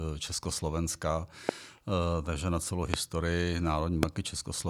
eh, Československa, eh, takže na celou historii Národní banky Československé,